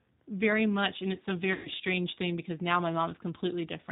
very much, and it's a very strange thing because now my mom is completely different.